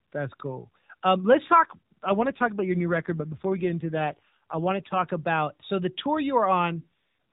That's cool. Um, let's talk. I want to talk about your new record, but before we get into that, I want to talk about so the tour you were on.